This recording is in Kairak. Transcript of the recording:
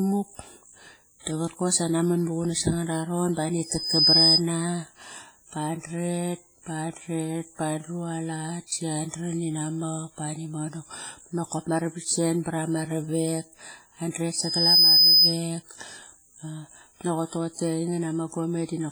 imuk da qarkos ana munmuqunas anga rarom ba ani taktam bara na bandret, bandret bandrualat si andran inamak ba ani monak. Nokop ma ravakt sen bar ama ravek. Ngan dret sagal ama ravek. Utnaqot toqotei ngan ama gome dinokop